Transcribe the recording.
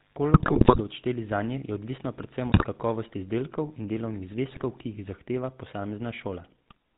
Koliko bodo odšteli zanje, je odvisno predvsem od kakovosti izdelkov in delovnih zvezkov, ki jih zahteva posamezne šola.